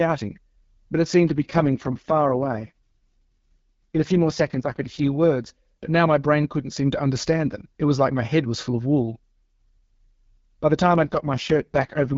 shouting, but it seemed to be coming from far away. In a few more seconds, I could hear words, but now my brain couldn't seem to understand them. It was like my head was full of wool. By the time I'd got my shirt back over